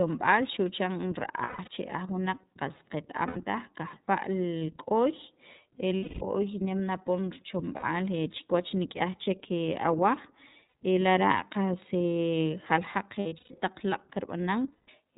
kichomb'al xu' chan ra'aj aj wunaq qas qet- am taj kajpa' li k'oy, el k'oy nem na poon richomb'aal chi kiwach nik'yaj chek awaj e lara' qas jaljaq chetaq laaq' kirb'anan,